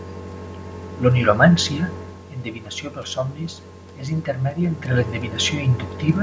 L'oniromància, endevinació pels somnis, és intermèdia entre l'endevinació inductiva